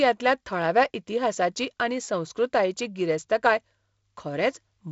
थळाव्या इतिहासाची आनी संस्कृतायेची गिरेस्तकाय खरेंच